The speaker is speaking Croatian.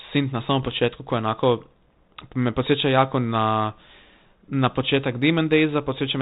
sint na samom početku koji onako me podsjeća jako na, na početak Demon Days-a, podsjeća me